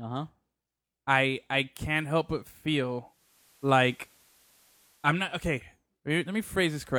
uh-huh. I I can't help but feel like I'm not okay. Let me phrase this